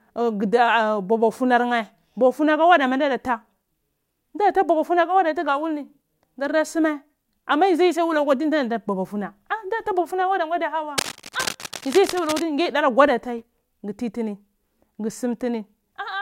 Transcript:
mbwafinir nheh mbafunu a ka audo ma ndada ta nda ta bofunu aka auɗa bugu wul ni gurɗa sumai ama yid ai yida daga wula yomga tuna ta bopunu wa oh nda ta bofunu aka audo ngwa ndiya hauwa ah yid ze yai saga wula wa ngeh ki taighi ntr tini guh sum tmr ah